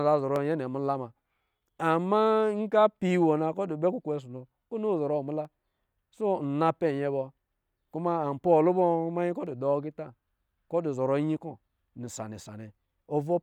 anza zɔrɔ nyɛ mula muna ama nkɔ̄ apɔɔ iwɔ na kɔ̄ bɛ kukwɛ ɔsɔ̄ kɔ̄ ɔ nini azɔrɔ muda so nna pɛ nyɛ bɔ kuma an pɔɔ lubɔ? Manyi kɔ̄ ɔ dɔ̄ dɔ̄ agita, kɔ̄ dɔ̄ zɔrɔ nyikɔ̄ nisa-nisa nnɛ. Ovɔ